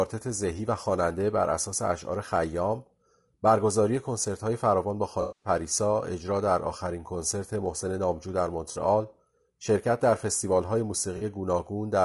کوارتت زهی و خواننده بر اساس اشعار خیام برگزاری کنسرت های فراوان با خانم پریسا اجرا در آخرین کنسرت محسن نامجو در مونترال، شرکت در فستیوال های موسیقی گوناگون در